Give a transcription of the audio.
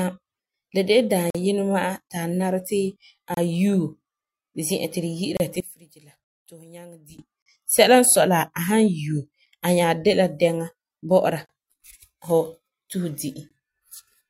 la de daayinɛ ma'a ti a nara ti a yuu zi'an ti tu yi'ira ti fridgi la ti hu nyaŋɛ di sɛla n sɔi la a nya san yuu a de dɛŋa bɔ'ɔra fu ti fu di.